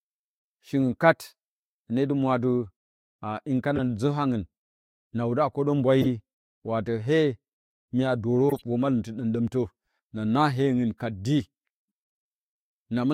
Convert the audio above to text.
shiungu kat hɨnedɨ mwadɨ a hɨn kan zo haungu na wuda ɗəambwani wawto hye mya dorə vor malɨmtɨ domdomtə na naa hyeungu ka dɨɨ na